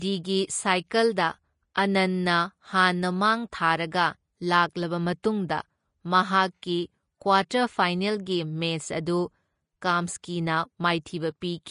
ꯁꯥꯏꯀꯜꯗ ꯑꯥꯅꯟꯅ ꯍꯥꯟꯅ ꯃꯥꯡ ꯊꯥꯔꯒ ꯂꯥꯛꯂꯕ ꯃꯇꯨꯡꯗ ꯃꯍꯥꯛꯀꯤ ꯀ꯭ꯋꯥꯇꯔ ꯐꯥꯏꯅꯦꯜꯒꯤ ꯃꯦꯆ ꯑꯗꯨ ꯀꯥꯝꯁ꯭ꯀꯤꯅ ꯃꯥꯏꯊꯤꯕ ꯄꯤꯈꯤ꯫